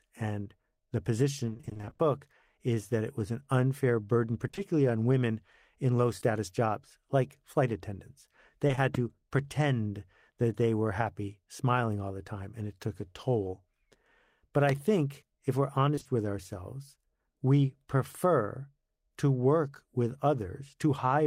And the position in that book is that it was an unfair burden, particularly on women in low status jobs, like flight attendants. They had to pretend that they were happy, smiling all the time, and it took a toll. But I think if we're honest with ourselves, we prefer to work with others, to hire